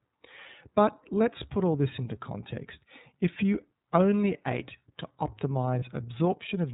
But let's put all this into context. If you only ate to optimize absorption of